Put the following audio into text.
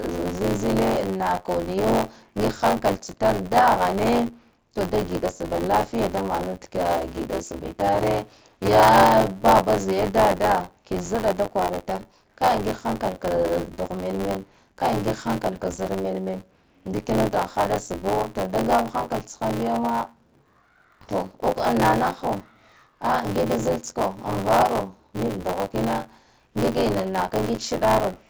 zile zile an nako niyo nig hankal tsitare dahane, to da giɗa sba lafiya da manud kagidsbbitare ya baba za dada zɗɗa da kwari tar kai ngig hankal ka duh men mena kai ngig hankal zar men mena ndikinuda haɗa sbbo, to da nga hankal tsha bi ma unka na nahho ngig zil tsko an varo niva duhwe kina ngigina naka ndig shiɗaro.